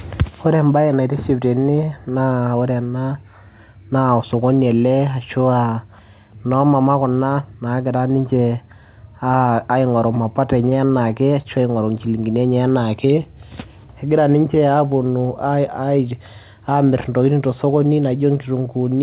Ore embaye naitiship tene naa ore ena naa osokoni ele ashu aa noo mamaa kuna naagira ninche aing'oru mapato enye enaa ake ashu aing'oru inchiling'ini enye enaa ake. Egira ninche aaponu ai ai aamir intokitin to osokoni naijo inkitung'uuni,